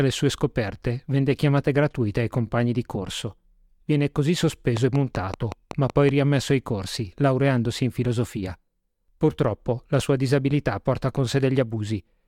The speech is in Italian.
alle sue scoperte vende chiamate gratuite ai compagni di corso. Viene così sospeso e puntato, ma poi riammesso ai corsi, laureandosi in filosofia. Purtroppo la sua disabilità porta con sé degli abusi,